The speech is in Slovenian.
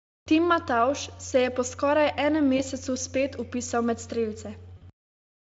Tim Matavž se je po skoraj enem mesecu spet vpisal med strelce.